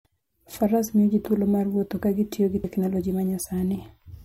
Faras miyo ji thuolo mar wuotho ka gitiyo gi teknoloji ma nyasani.